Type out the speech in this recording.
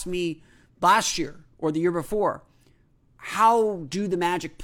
me last year, or the year before. How do the Magic